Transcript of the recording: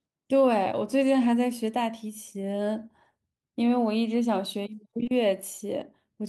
对，我最近还在学大提琴，因为我一直想学一门乐器，我